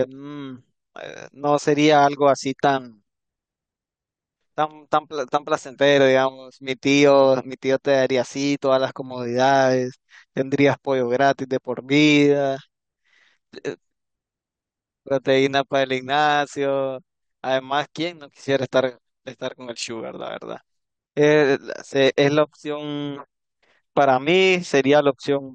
mm, eh, no sería algo así tan tan, tan, pla- tan placentero, digamos. Mi tío, mi tío te daría así todas las comodidades, tendrías pollo gratis de por vida, eh, proteína para el gimnasio. Además, ¿quién no quisiera estar, estar con el sugar, la verdad? Eh, la- se- es la opción, para mí sería la opción